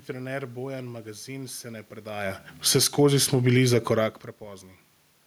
trener Bojan Magazin se ne predaja: "Vseskozi smo bili za korak prepozni.